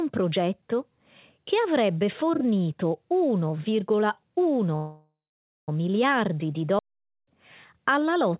un progetto che avrebbe fornito 1,1 miliardi di alla